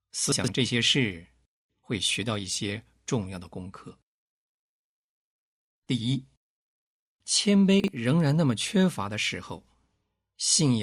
思想这些事，会学到一些重要的功课。第一，谦卑仍然那么缺乏的时候，信